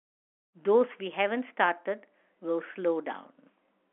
those we haven't started we'll slow down